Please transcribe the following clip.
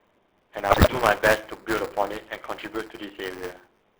and I will do my best build upon it and contribute to this area